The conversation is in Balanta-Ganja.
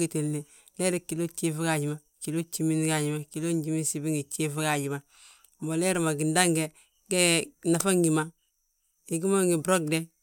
gitilini, leer ggilo gjiif gaaji ma, ggilo gjimin gaaji ma, ggilo njiminsibi ngi gjiif gaaji ma. Mbo leer ma gindaŋ ge, gee nafa gi ma, ugi mo ngi brogde,